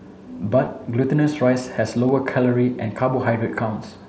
but glutinous rice has lower calorie and carbohydrate counts